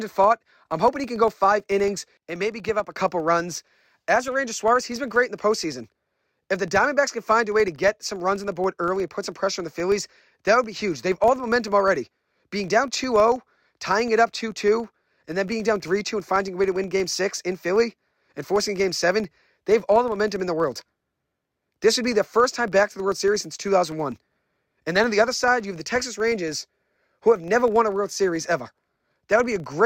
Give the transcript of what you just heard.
Pfaadt, I'm hoping he can go five innings and maybe give up a couple runs. As for Ranger Suarez, he's been great in the postseason. If the Diamondbacks can find a way to get some runs on the board early and put some pressure on the Phillies, that would be huge. They've all the momentum already. Being down 2 0, tying it up 2 2, and then being down 3 2 and finding a way to win game six in Philly and forcing game seven, they have all the momentum in the world. This would be the first time back to the World Series since 2001. And then on the other side, you have the Texas Rangers, who have never won a World Series ever. That would be a great